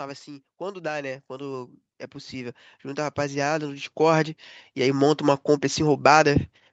assim, quando dá, né? Quando é possível. Junta a rapaziada no Discord. E aí monta uma compra assim roubada.